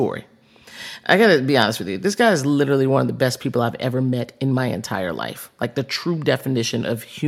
story? I gotta be honest with you. This guy is literally one of the best people I've ever met in my entire life. Like the true definition of